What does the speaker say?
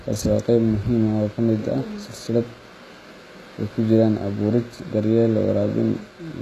balse waa qeyb muhiim ah oo ka mid ah silsilad ay ku jiraan abuurid, daryeel, waraabin